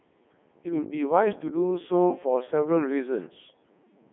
it would be wise to do so for several reasons